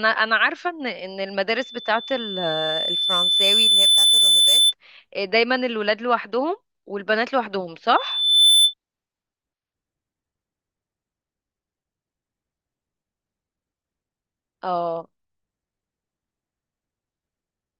أنا أنا عارفة إن إن المدارس بتاعة ال- الفرنساوي اللي هي بتاعة الراهبات آه، دايما الولاد لوحدهم والبنات لوحدهم صح؟ اه